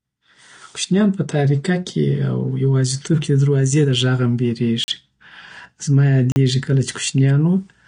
کوشنیان په تاریکه او یوازی توب کی د دروازی له ږغه هم بریږی زمایادیږی کله چی کوشنیان وو